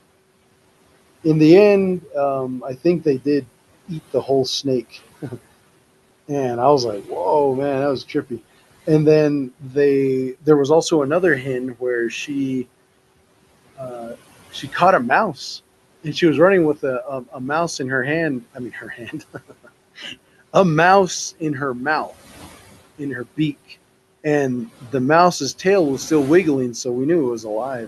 in the end, um, I think they did eat the whole snake. and I was like, whoa, man, that was trippy. And then they there was also another hen where she uh, she caught a mouse and she was running with a, a, a, mouse in her hand. I mean, her hand, a mouse in her mouth, in her beak, and the mouse's tail was still wiggling, so we knew it was alive.